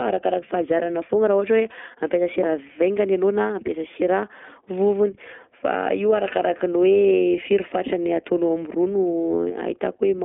arakaraka fahazarana fogna raha ohatra hoe ampiasa sira vengany anao na ampiasa sira vovony fa io arakaraka ny hoe firy fatrany ataonao amin'ny ro no ahitako hoe